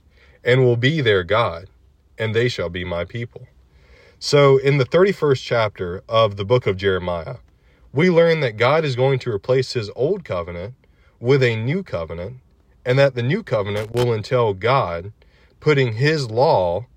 and will be their God, and they shall be my people. So, in the 31st chapter of the book of Jeremiah, we learn that God is going to replace his old covenant with a new covenant, and that the new covenant will entail God putting his law